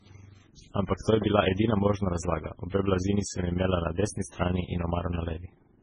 Ampak to je bila edina možna razlaga, obe blazini sem imela na desni strani in omaro na levi.